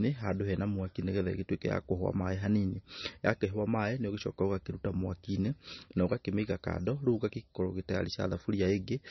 handũ hena mwaki, nĩgetha ĩgĩtuĩke ya kũhũa maĩ hanini, yakĩhũa maĩ nĩ ũgĩcokaga ũgakiruta mwaki-inĩ na ũgakĩmĩiga kando, rĩu ũgagĩkorwo ũgĩ tayarisha thaburia ĩngĩ,